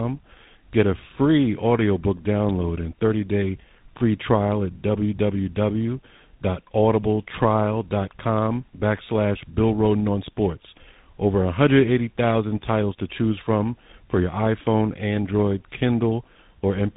Get a free audiobook download and 30 day free trial at www.audibletrial.com backslash Bill Rhoden on sports. Over 180,000 titles to choose from for your iPhone, Android, Kindle, or